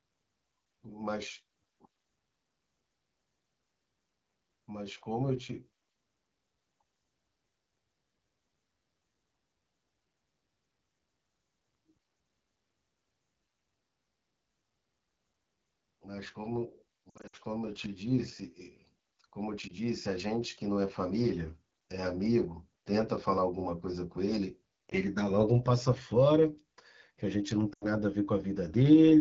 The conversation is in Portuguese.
Mas, mas como eu te, mas como, mas como eu te disse, como eu te disse, a gente que não é família, é amigo, tenta falar alguma coisa com ele, Ele dá logo um passa fora, que a gente não tem nada a ver com a vida dele,